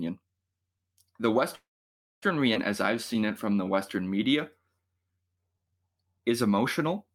The Western reaction, as I've seen it from the Western media, is emotional.